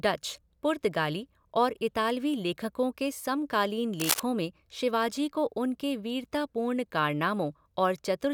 Dutch, पुर्तगाली और इतालवी लेखकों के समकालीन लेखों में शिवाजी को उनके वीरतापूर्ण कारनामों और चतुर